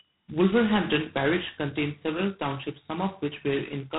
Wolverhampton parish contained several townships some of which were in